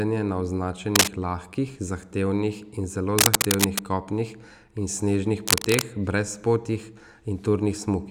na označenih lahkih, zahtevnih in zelo zahtevnih kopnih in snežnih poteh, brezpotjih in turnih smukih.